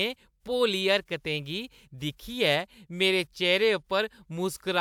भोली हरकतें गी दिक्खियै मेरे चेह्‌रे उप्पर मुस्कराह्‌ट